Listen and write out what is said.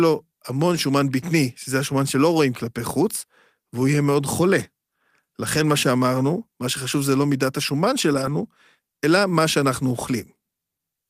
לו המון שומן בטני, שזה השומן שלא רואים כלפי חוץ, והוא יהיה מאוד חולה. לכן מה שאמרנו, מה שחשוב זה לא מידת השומן שלנו, אלא מה שאנחנו אוכלים.